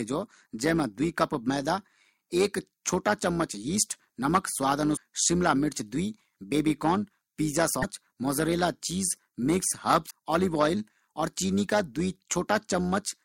जौ, जैमा दो कप मैदा एक छोटा चमच यीस्ट नमक स्वाद अनुसार शिमला मिर्च दो बेबीकॉर्न पिज्जा मौजरेला चीज कु